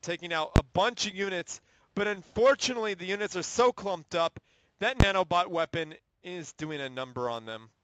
taking out a bunch of units, but unfortunately the units are so clumped up, that nanobot weapon is doing a number on them.